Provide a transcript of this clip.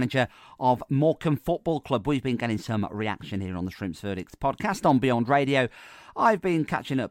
manager of Morecambe Football Club. We've been getting some reaction here on the Shrimps Verdicts podcast on Beyond Radio. I've been catching up